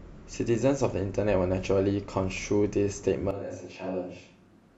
citizens of the Internet will naturally construe this statement as a challenge